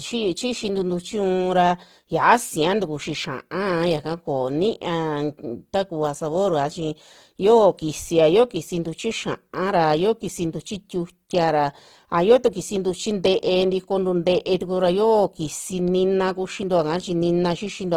xixintu ntuchi u'unra xiasia tukuxi xia'á ñaka koo niaa takuva sabor vua chi yo'o kisia, yo'o kisi ntuchi xia'á ra, yo'o kisi ntuchi tiutiara, a yo'o tu kisinti ntuchi te'e tikontu te'e tukura xio kisi nina kuxintuaka chi nina xixintua